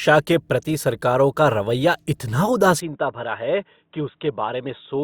के प्रति सरकारों का रवैया इतना उदासीनता भरा है कि उसके बारे में